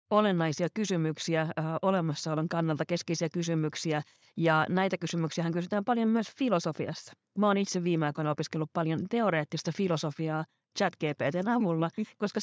Olennaisia kysymyksiä, äh, olemassaolon kannalta keskeisiä kysymyksiä, ja näitä kysymyksiä kysytään paljon myös filosofiassa. Mä oon itse viime aikoina opiskellut paljon teoreettista filosofiaa ChatGPTn avulla, koska